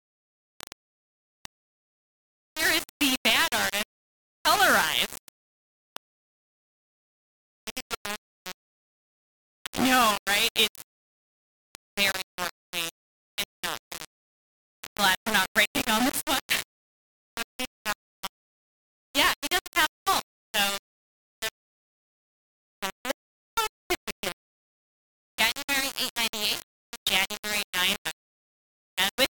in this category. Here is the bad artist colorized. Oh. Make it go back to black and white, please. I know, right? It's it's very corpsey. It's not good. I'm glad we're not rating on this one. he doesn't even have a mole. Yeah, he doesn't have the mole, so we'll never know. Tempest Pontificus. January 898 to January 900. And with